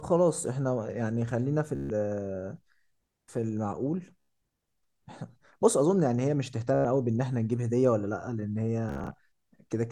خلاص احنا يعني خلينا في ال- في المعقول بص اظن يعني هي مش تهتم قوي بان احنا نجيب هدية ولا لا لان هي كده